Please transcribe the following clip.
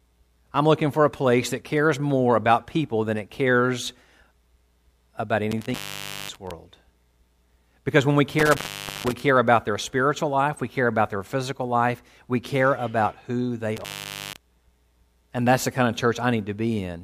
I'm looking for a place that cares more about people than it cares about world. Because when we care care about their spiritual life, we care about their physical life, we care about who they And that's the kind of church I need to be in.